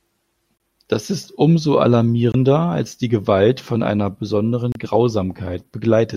Das ist umso alarmierender, als die Gewalt von einer besonderen Grausamkeit begleitet